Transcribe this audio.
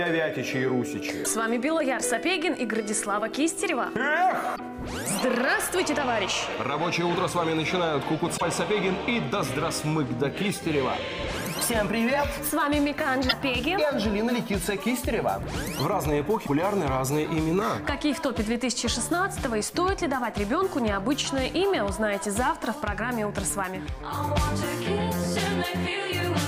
вятичи и русичи! С вами Белояр Сапегин и Градислава Кистерева. Эх! Здравствуйте, товарищи! Рабочее утро с вами начинают Кукуцапаль Сапегин и да здравствуй до Кистерева. Всем привет! С вами Мика Анжель Сапегин и Анжелина Летиция Кистерева. В разные эпохи популярны разные имена. Какие в топе 2016-го и стоит ли давать ребенку необычное имя, узнаете завтра в программе «Утро с вами». I want to kiss you.